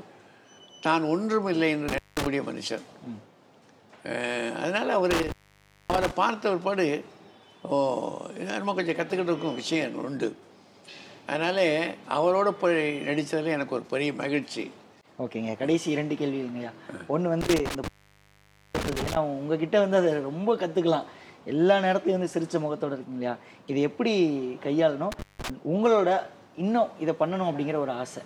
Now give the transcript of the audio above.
தான் ஒன்றும் இல்லை என்று நினைக்கக்கூடிய மனுஷன் அதனால் அவர் பார்த்த ஒருபாடு ஓ இன்னும் கொஞ்சம் கற்றுக்கிட்டு இருக்கும் விஷயம் உண்டு அதனால் அவரோட போய் நடித்ததில் எனக்கு ஒரு பெரிய மகிழ்ச்சி ஓகேங்க கடைசி இரண்டு கேள்விங்கய்யா ஒன்று வந்து உங்ககிட்ட வந்து அதை ரொம்ப கற்றுக்கலாம் எல்லா நேரத்தையும் வந்து சிரித்த முகத்தோடு இல்லையா இது எப்படி கையாளணும் உங்களோட இன்னும் இதை பண்ணணும் அப்படிங்கிற ஒரு ஆசை